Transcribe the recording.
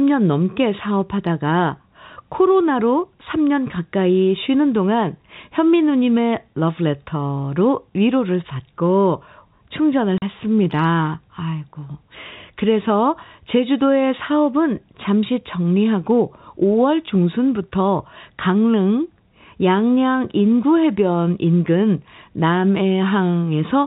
넘게 사업하다가 코로나로 3년 가까이 쉬는 동안 현민우님의 러브레터로 위로를 받고 충전을 했습니다. 아이고. 그래서 제주도의 사업은 잠시 정리하고 5월 중순부터 강릉 양양 인구해변 인근 남해항에서